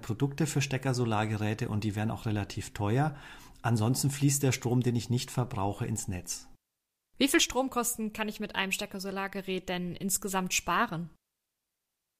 Produkte für Steckersolargeräte und die wären auch relativ teuer. Ansonsten fließt der Strom, den ich nicht verbrauche, ins Netz. Wie viel Stromkosten kann ich mit einem Steckersolargerät denn insgesamt sparen?